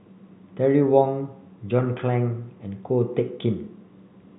Terry Wong John Clang and Ko Teck Kin